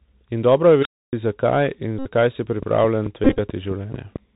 In dobro je zakaj in za kaj si pripravljen tvegati življenje.